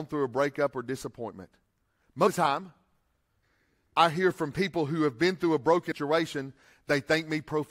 through a breakup or disappointment. Most the time, I hear from people who have been through a broken situation, they thank me